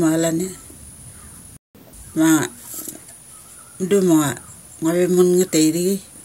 ma chalan ma mudu ma ngua ve mar ngeth taithi chai